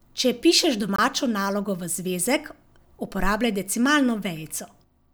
Če pišeš domačo nalogo v zvezek, uporabljaj decimalno vejico.